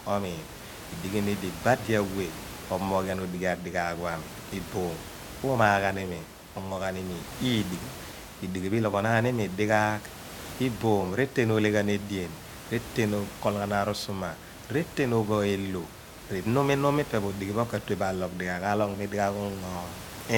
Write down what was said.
oomiin idighi ni di ibadi awe, ophomoghian odighi adighaagh pho aami iboom iiumagh ghan iimi unyo ghan iimi iidighi ku iidighi pho iiloghonaan ni iimi dighaagh iboom reten ohle ghan edien reten okol ghan arusuoma, reten ogho ehlo, r’ inum inum mo ipe odighi pho ka tue bo alogh deghaagh, alogh ni dighaagh ungo